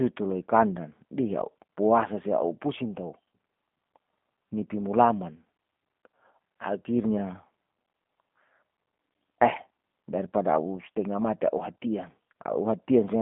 usuitoloi kandan a'u puasa pusing tau nipu mulaman akhirnya eh darpda a'u stenga mati a'u hatian, a'u hatian